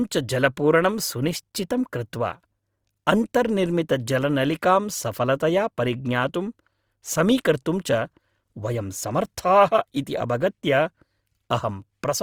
च जलपूरणं सुनिश्चितं कृत्वा, अन्तर्निर्मितजलनलिकां सफलतया परिज्ञातुं, समीकर्तुं च वयं समर्थाः इति अवगत्य अहं